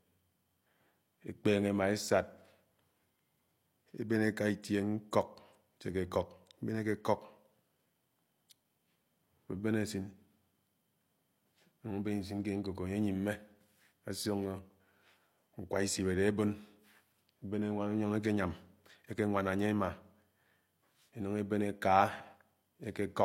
eben eka itie eseke èkòk eke kók núng mbén sin ke ákókó anye anyimẽ asiõngó nkwa isip adé abón. Ebén eñyóng ékénwán anye emá enúng ebén eká ékékọk,